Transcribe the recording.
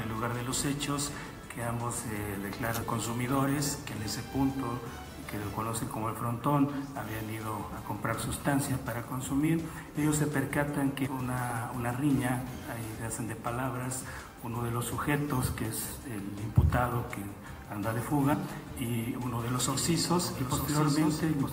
el lugar de los hechos, que ambos eh, declaran consumidores, que en ese punto, que lo conocen como el frontón, habían ido a comprar sustancias para consumir. Ellos se percatan que una, una riña, ahí se hacen de palabras, uno de los sujetos, que es el imputado que anda de fuga y uno de los oxisos y posteriormente el